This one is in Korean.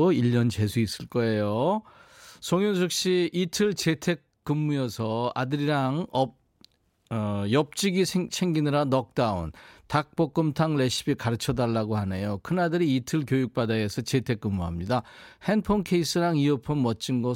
1년 재수 있을 거예요. 송윤숙 씨 이틀 재택 근무여서 아들이랑 업 어, 옆기 생, 챙기느라 넉다운. 닭볶음탕 레시피 가르쳐 달라고 하네요. 큰아들이 이틀 교육받아 해서 재택근무합니다. 핸폰 케이스랑 이어폰 멋진 거